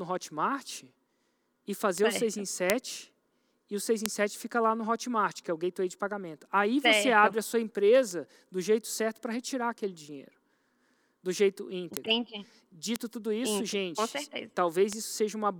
no Hotmart e fazer certo. o 6 em 7. E o 6 em 7 fica lá no Hotmart, que é o gateway de pagamento. Aí certo. você abre a sua empresa do jeito certo para retirar aquele dinheiro do jeito íntegro. Entendi. Dito tudo isso, Entendi. gente, talvez isso seja uma,